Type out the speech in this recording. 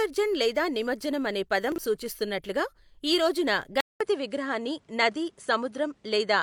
విసర్జన్ లేదా నిమజ్జనం అనే పదం సూచిస్తున్నట్లుగా, ఈ రోజున గణపతి విగ్రహాన్ని నది, సముద్రం లేదా